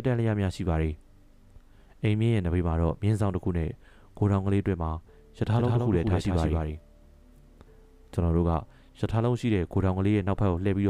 တဲလျားများရှိပါရီအိမ်မြင့်ရဲ့နဘေးမှာတော့မြင်းဆောင်တစ်ခုနဲ့ဂိုထောင်ကလေးတွေမှာရထားလုံးတစ်ခုလည်းထားရှိပါရီကျွန်တော်တို့ကရထားလုံးရှိတဲ့ဂိုထောင်ကလေးရဲ့နောက်ဘက်ကိုလှည့်ပြီးတ